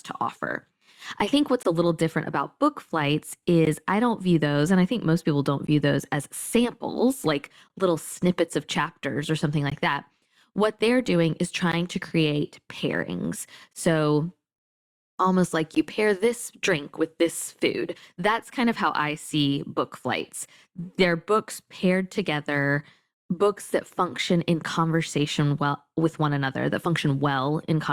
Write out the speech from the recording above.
to offer. I think what's a little different about book flights is I don't view those, and I think most people don't view those as samples, like little snippets of chapters or something like that. What they're doing is trying to create pairings. So, almost like you pair this drink with this food. That's kind of how I see book flights. They're books paired together books that function in conversation well with one another, that function well in